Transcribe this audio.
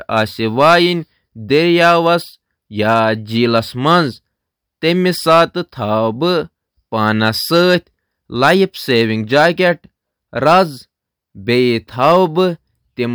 جیٖلس یا دٔریاوَس منٛز ترٛاوُن۔ بہٕ نِنہٕ لایِف سیفٹی جیکٹ، رَزِ تہٕ سویمنگ سوٹ